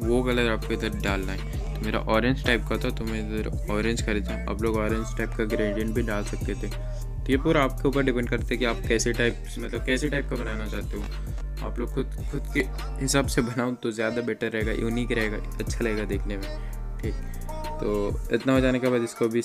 वो कलर आपको इधर डालना है तो मेरा ऑरेंज टाइप का था तो मैं इधर ऑरेंज कर आप लोग ऑरेंज टाइप का ग्रेडियंट भी डाल सकते थे तो ये पूरा आपके ऊपर डिपेंड करते हैं कि आप कैसे टाइप मतलब कैसे टाइप का बनाना चाहते हो आप लोग खुद खुद के हिसाब से बनाओ तो ज़्यादा बेटर रहेगा यूनिक रहेगा अच्छा लगेगा देखने में तो इतना हो जाने के बाद इसको भी